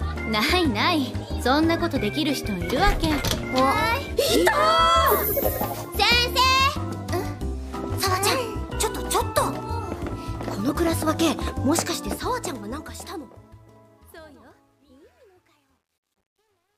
ないないそんなことできる人いるわけおいたのクラス分けもしかしてさわちゃんが何かしたのそうよいいのかよ職権乱